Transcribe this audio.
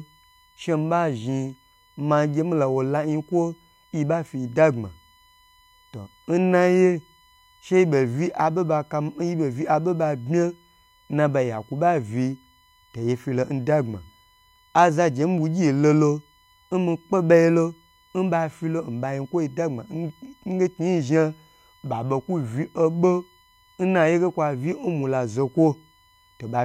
shemiba zhi magye milawo la omiyikwo nyibafi ya dagbm to nnayi sheybo. vi abo ba bmi dagbm to nnayi sheybo vi abo ba bmi ya kuba vi to yifilo naje yi yidagba azaje nmi bwu gyilolo n mikpe bayelo nba filo nba yin kwo yi badagba n na nkniyi zha baba ku vi oba nna ye ga a vimula